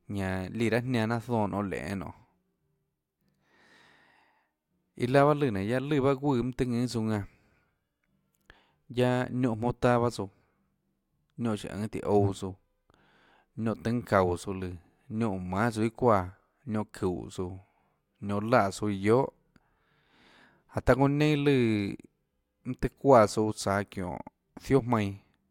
ñanã líã raâ jnianã jnanà zonã nonê lenê nonê iã laã bahâ lùã nénå guiaâ lùã bahâ guùã mønâ tøhê ðùnã tsouã ðanã guiaâ niónhã jmónâ taâ pahâ tsouã niónhã síå ønê tíhã ouã tsouã niónhã tùnâ çaúå tsouã lùã niónhã mahê tsouã iã çuáã niónhã çuúhå niónhã laè tsouã iã guiohà jáhå taã çounã neinâ lùã mønâ tøhê çuáã tsouã tsaå çiónhå zioà jmainã.